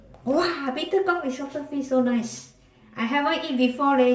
!wah! bittergourd with salted fish so nice I haven't eat before leh